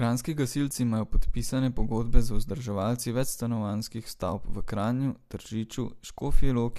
Kranjski gasilci imajo podpisane pogodbe z vzdrževalci večstanovanjskih stavb v Kranju, Tržiču, Škofji Loki,